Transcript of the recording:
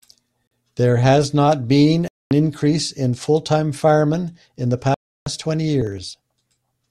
There has not been an increase in full-time firemen in the past twenty years.